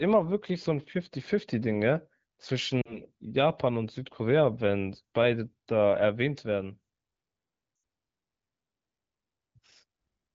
immer wirklich so ein 50-50-Ding, gell? Zwischen Japan und Südkorea, wenn beide da erwähnt werden.